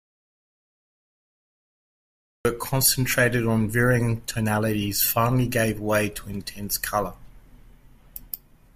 work concentrated on varying tonalities finally gave way to intense color.